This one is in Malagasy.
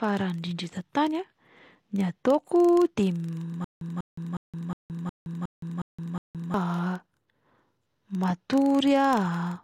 farany indrindra eto an-tany a, ny ataoko de aho, matory aho,